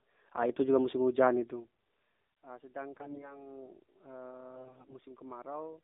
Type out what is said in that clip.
itu jugo musim hujan itu sedangkan yang msuim kemarau